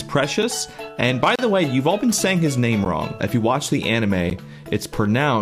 precious. And by the way, you've all been saying his name wrong. If you watch the anime, it's pronounced